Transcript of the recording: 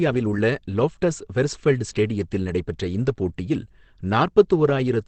உள்ள Loftus Versfeld ஸ்டேடியத்தில் நடைபெற்ற இந்த போட்டியில் நாற்பத்து ஓராயிரத்து